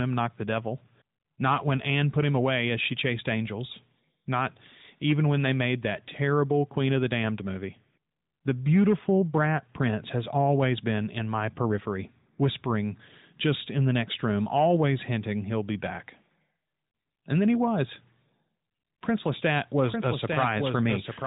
Memnoch the Devil, not when Anne put him away as she chased angels, not even when they made that terrible Queen of the Damned movie. The beautiful brat prince has always been in my periphery, whispering just in the next room, always hinting he'll be back. And then he was. Prince Lestat was a surprise for me